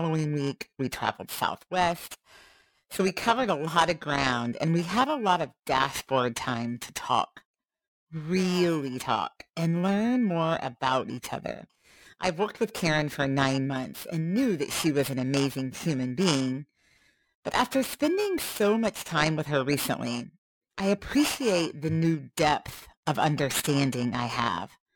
following week, we traveled Southwest. So we covered a lot of ground and we had a lot of dashboard time to talk, really talk, and learn more about each other. I've worked with Karen for nine months and knew that she was an amazing human being. But after spending so much time with her recently, I appreciate the new depth of understanding I have.